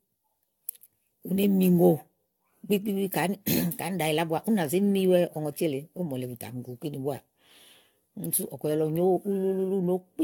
ù ne mìùŋò gbigbigbi ka àámi ɖàa yila ábua ú nà zé miwɛ ɔŋɔtí èle. ówò mòole bù tà mi gu kíni búáà úni sú ɔkùɛ̀yɛ lɔ nyòoówò ululuulu ù nyo kpíí